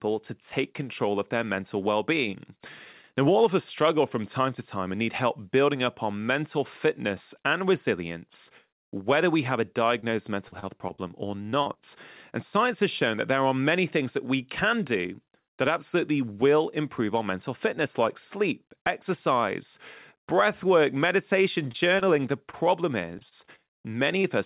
to take control of their mental well being. Now, all of us struggle from time to time and need help building up our mental fitness and resilience, whether we have a diagnosed mental health problem or not. And science has shown that there are many things that we can do that absolutely will improve our mental fitness, like sleep, exercise, breath work, meditation, journaling. The problem is, many of us,